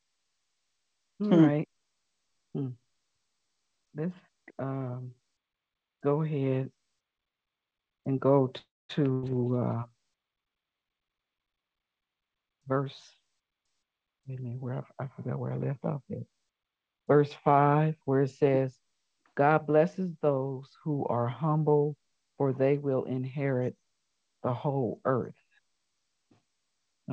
hmm. right. Hmm. Let's um, go ahead and go to uh, verse, wait a where I, I forgot where I left off at. Verse five, where it says, God blesses those who are humble, for they will inherit the whole earth.